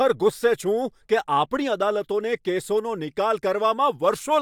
ગુસ્સે છું કે આપણી અદાલતોએ કેસોનો નિકાલ કરવામાં વર્ષો